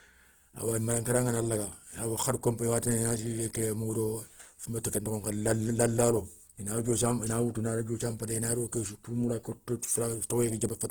awa yiman kara ngana laga har konpé wakhatini moungoudo founbétéké ntokho nkhadi lalou laalo i na woutou ina diossa npété kou ina ro késsou pour moula ké towoyé ké fatan